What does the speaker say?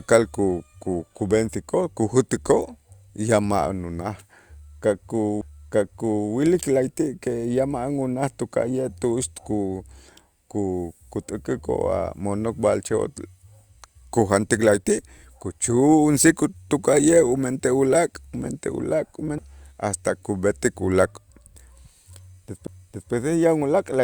Tulakal ku- ku- kub'ensikoo' kujät'ikoo' ya ma'an unaj kakuwilik la'ayti' que ya ma'an unaj tuka'ye' tu'ux ku- ku- kut'akikoo' a' mo'nok b'a'alche' kujantik la'ayti' kuchu'unsik ku- tuka'ye' umentej ulaak', umentej ulaak', umentej hasta kub'etik ulaak', despuese yan ulaak'